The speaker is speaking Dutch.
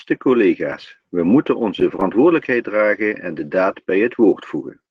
collega's, we moeten onze verantwoordelijkheid dragen, en de daad bij het woord voegen.